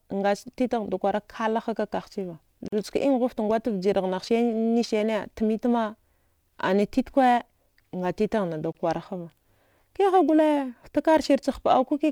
nga titaghnada kwara kala ha hniva jijka inghudafta vjiraghnahsane nasani gwatanne tmitma ana titkwa ngatitaghnada kwara hava aya kiha gole ftkarsircha hpaəako kika